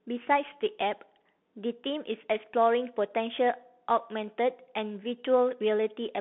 besides the app the team is exploring potential augmented and virtual reality